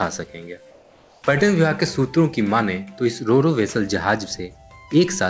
सकेंगे पर्यटन विभाग के सूत्रों की माने तो इस रोरो वेसल जहाज से एक साथ